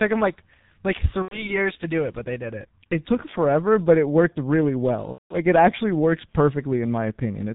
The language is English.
took them like like 3 years to do it, but they did it. It took forever, but it worked really well. Like it actually works perfectly in my opinion. It's